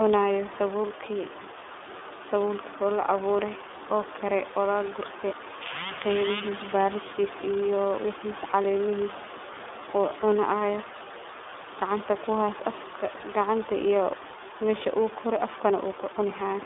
cunayo sabulki. Sabulki oo laa awuure oo kare oo lagurte geedhihis balashees iyo wixis caleemihis oo cunayo gacanta kuhasto oo afka na kucinhayo.